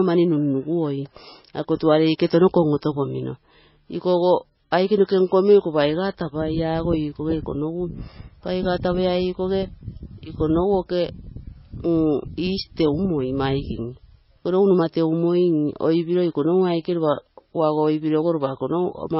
mani nunnuguoi, ako tuare ikoge tono kongotopomino, ikoge, aike noke nkominoi, iko paiga tapaiago ikoge ikonogu, paige tapaia ikoge ikonogu nogu. Oke mm past teumoi, ikonogu numa teumoi oipiro iko nogu lopo